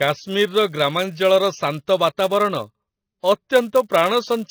କାଶ୍ମୀରର ଗ୍ରାମାଞ୍ଚଳର ଶାନ୍ତ ବାତାବରଣ ଅତ୍ୟନ୍ତ ପ୍ରାଣସଞ୍ଚାରକାରୀ।